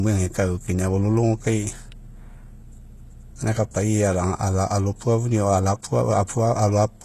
emuai ageka aufakina afaolologo kai gae kapai alapuafuga